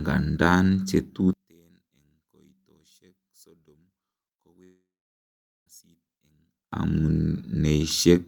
angandan, chetuten en koitoshek Sodom koweksei kasit en amuneisiek